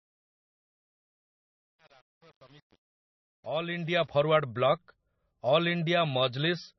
ଆଞ୍ଚଳିକ ରାଜନୀତିରେ Telangana Rashtra Samithi, all India forward block, all India ମଜ୍‌ଲିସ୍